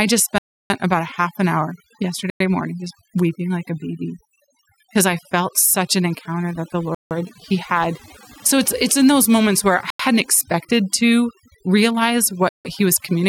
just spent about a half an hour yesterday morning just weeping like a baby because I felt such an encounter that the Lord, He had. So it's, it's in those moments where I hadn't expected to realize what He was